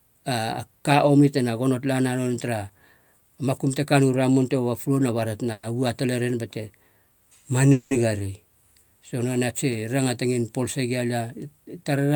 i puta, nonei a tsi ranga te ngilin polse gilia i tarara.